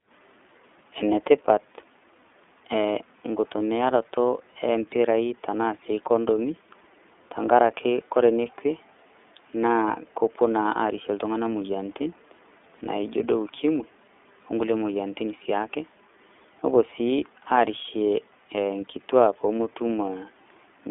Enetipat enkutumiaroto oo mpirai naa sii kondomi tengaraki ore ninche naa kepuo naa aarishie iltung'anak emoyiaritin naijio duo ukimwi ongulie moyiaritin siake. Nepuo sii aarishie inkituak peeme Tum